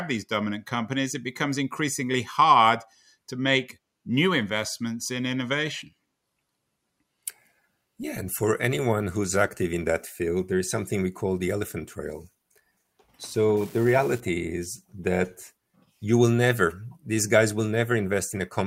these dominant companies, it becomes increasingly hard to make new investments in innovation. Yeah, and for anyone who's active in that field, there is something we call the elephant trail. So the reality is that you will never, these guys will never invest in a